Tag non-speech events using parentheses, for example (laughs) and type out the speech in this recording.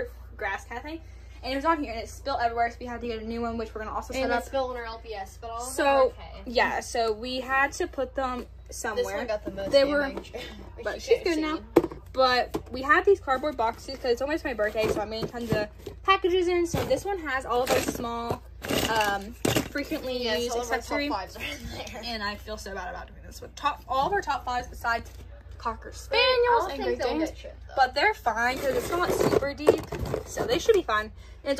grass kind of thing. And it was on here, and it spilled everywhere, so we had to get a new one, which we're gonna also and set up. And spilled on our LPS, but all so okay. yeah, so we had to put them somewhere. The they were, (laughs) (laughs) but she's good seen. now. But we had these cardboard boxes because it's almost my birthday, so I made tons of packages in. So this one has all of our small um, frequently yes, used accessory. And I feel so bad about doing this. But top all of our top fives besides Cocker Spaniels and Great Danes, but they're fine because it's not super deep, so they should be fine. And it's